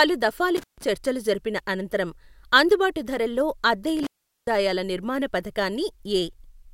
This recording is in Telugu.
పలుదఫాలుగా చర్చలు జరిపిన అనంతరం అందుబాటు ధరల్లో అద్దెఇళ్ల సముదాయాల నిర్మాణ పథకాన్ని ఎ.